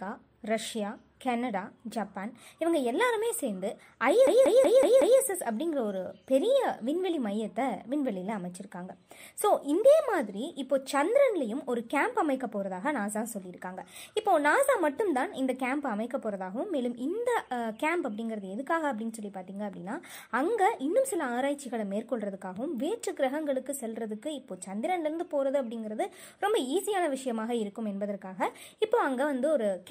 Russia Canada Japan இவங்க எல்லாருமே சேர்ந்து ஐஎஸ்எஸ் அப்படிங்கிற ஒரு பெரிய விண்வெளி மையத்தை விண்வெளியில் அமைச்சிருக்காங்க ஸோ இதே மாதிரி இப்போ சந்திரன்லேயும் ஒரு கேம்ப் அமைக்க போகிறதாக நாசா சொல்லியிருக்காங்க இப்போ நாசா மட்டும்தான் இந்த கேம்ப் அமைக்க போகிறதாகவும் மேலும் இந்த கேம்ப் அப்படிங்கிறது எதுக்காக அப்படின்னு சொல்லி பார்த்தீங்க அப்படின்னா அங்கே இன்னும் சில ஆராய்ச்சிகளை மேற்கொள்றதுக்காகவும் வேற்று கிரகங்களுக்கு செல்றதுக்கு இப்போ சந்திரன்லேருந்து போகிறது அப்படிங்கிறது ரொம்ப ஈஸியான விஷயமாக இருக்கும் என்பதற்காக இப்போ அங்கே வந்து ஒரு